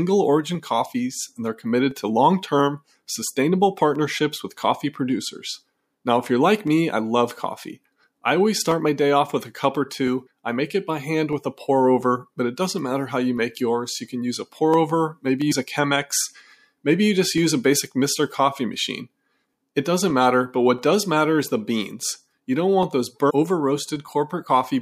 single origin coffees and they're committed to long term, sustainable partnerships with coffee producers. Now, if you're like me, I love coffee. I always start my day off with a cup or two. I make it by hand with a pour over, but it doesn't matter how you make yours. You can use a pour over, maybe use a Chemex, Maybe you just use a basic Mr. Coffee machine. It doesn't matter, but what does matter is the beans. You don't want those burnt, over roasted corporate coffee